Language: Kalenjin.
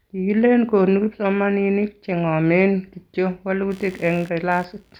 Kikileni konu kipsomaninik che ng'omen kityo walutik eng' kilasit.